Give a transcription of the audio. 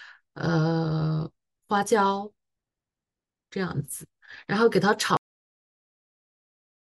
呃花椒，然后给它炒个